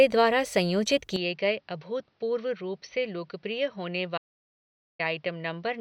द्वारा संयोजित किए गए अभूतपूर्व रूप से लोकप्रिय होने आइटम नंबर